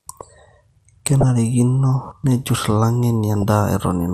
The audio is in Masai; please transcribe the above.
Kenarikino nejur illangeni endaa eton